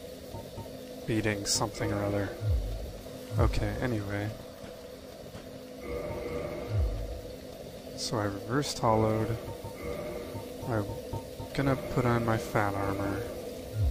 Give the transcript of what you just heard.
beating something or other. Okay, anyway. So I reversed hollowed. I'm gonna put on my fat armor.